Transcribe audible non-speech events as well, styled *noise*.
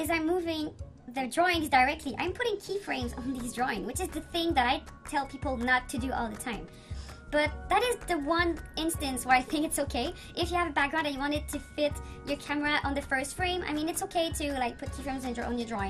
is I'm moving the drawings directly. I'm putting keyframes *laughs* on these drawings, which is the thing that I tell people not to do all the time. But that is the one instance where I think it's okay. If you have a background and you want it to fit your camera on the first frame, I mean, it's okay to like put keyframes on your, on your drawing,